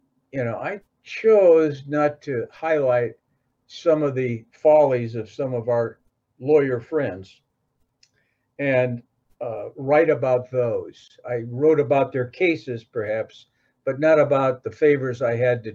You know, I chose not to highlight some of the follies of some of our lawyer friends and uh, write about those. I wrote about their cases, perhaps, but not about the favors I had to